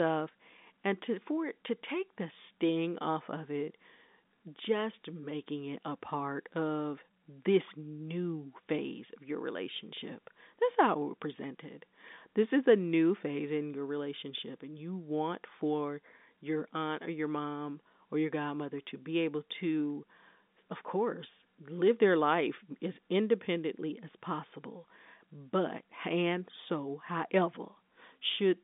stuff, and to for it to take the sting off of it, just making it a part of this new phase of your relationship. That's how it was presented. This is a new phase in your relationship, and you want for your aunt or your mom or your godmother to be able to, of course, live their life as independently as possible. But, and so, however, should